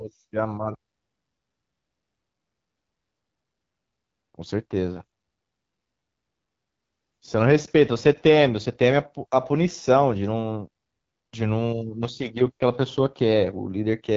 ser amado. Com certeza. Você não respeita, você teme, você teme a, pu- a punição de não, de não, não seguir o que aquela pessoa quer, o líder quer,